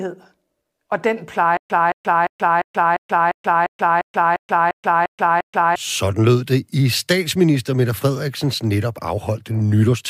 og den pleje, Sådan lød det i statsminister Mette Frederiksens netop afholdte nytårstale.